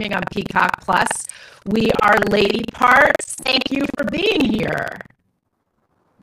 on Peacock Plus. We are Lady Parts. Thank you for being here.